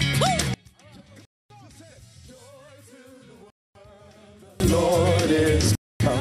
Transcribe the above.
Joy to the world, the Lord is